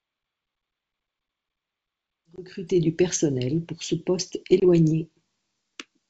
Il fut cité la difficulté de recruter du personnel pour ce poste éloigné.